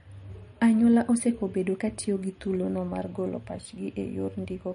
Anyuola osekobedo katiyo gi thulono mar golo pachgi e yor ndiko